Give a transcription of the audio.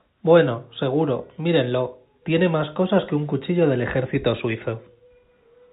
Bueno, seguro , mírenlo. Tiene más cosas que un cuchillo del ejército suizo .